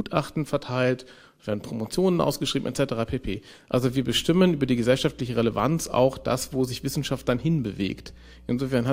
Gutachten verteilt, werden Promotionen ausgeschrieben etc. pp. Also wir bestimmen über die gesellschaftliche Relevanz auch das, wo sich Wissenschaft dann hinbewegt. Insofern hat